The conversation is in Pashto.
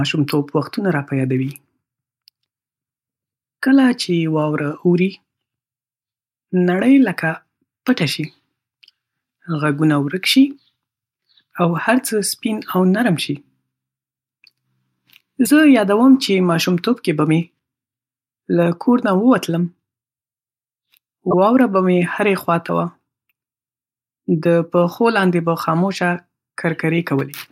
ماشومتوب وختونه را په یادوي. کله چې واوره اوري، نړۍ لکه پټه شي، غږونه ورک شي، او هر څه سپین او نرم شي. زه یادوم چې ماشومتوب کې به له کور نه ووتلم، واوره به هرې خوا ته وه، د پښو لاندې به خاموشه کرکرې کوله.